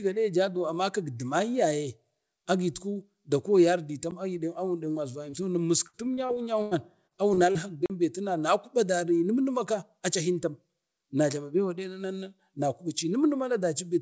gade jadu amakak duman yaye agitku dako yarditam ayi daeng awun deng masvarunim suno wunu muskitimyawun man a wunal hak bembe wuna kuba dari lumlumaka ka aca hintam wuna jlama baygadi wuna kubaci lumlumana daci,